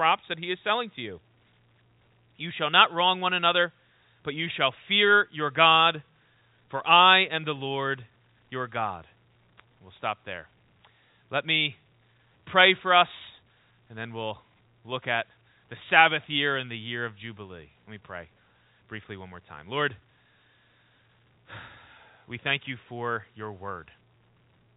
crops that he is selling to you. You shall not wrong one another, but you shall fear your God, for I am the Lord your God. We'll stop there. Let me pray for us, and then we'll look at the Sabbath year and the year of Jubilee. Let me pray briefly one more time. Lord, we thank you for your word.